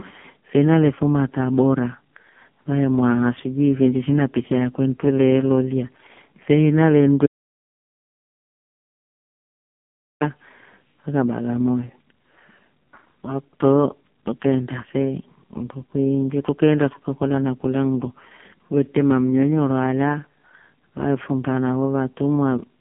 fe nale fuma tabora vaemwaha sijui fe ndishi na pisha yakwe trule lolya. fenaleeh nndwe mpaka bagamoyo. kwakutroo tukeenda se nndu kwiingi trukeenda tukakolya na kula nndu kuvetre manyonyoro alya vaefunga navo vatumwa